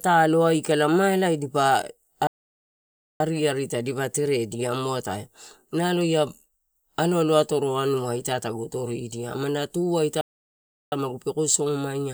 patalo aikala ma elae dipa ariarita dipa tere dia mu atai nalo ia aloalo atoro anua eta tagu toridia, amana tu aia ita magu pekosomaia